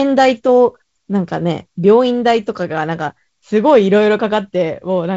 代と、なんかね、病院代とかが、なんかすごいいろいろかかって、もうな